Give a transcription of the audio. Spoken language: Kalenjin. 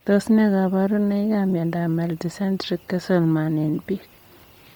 Tos ne kabarunoikap miondoop Multicentric Castleman eng piik?